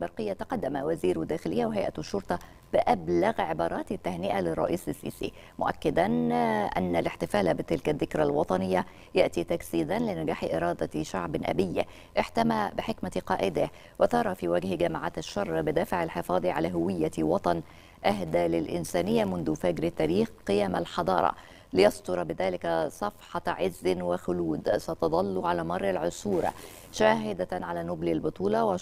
البرقية تقدم وزير الداخلية وهيئة الشرطة بأبلغ عبارات التهنئة للرئيس السيسي مؤكدا أن الاحتفال بتلك الذكرى الوطنية يأتي تجسيدا لنجاح إرادة شعب أبي احتمى بحكمة قائده وثار في وجه جماعة الشر بدافع الحفاظ على هوية وطن أهدى للإنسانية منذ فجر التاريخ قيم الحضارة ليستر بذلك صفحة عز وخلود ستظل على مر العصور شاهدة على نبل البطولة